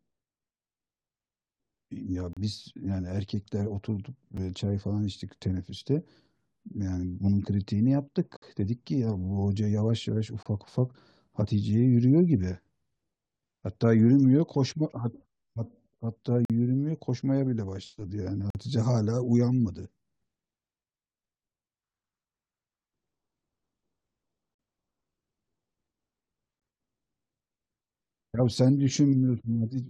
Ya biz yani erkekler oturduk ve çay falan içtik teneffüste. Yani bunun kritiğini yaptık. Dedik ki ya bu hoca yavaş yavaş ufak ufak Hatice'ye yürüyor gibi. Hatta yürümüyor koşma hat- hat- hatta yürümüyor koşmaya bile başladı yani. Hatice hala uyanmadı. Ya sen düşünmüyorsun Hatice.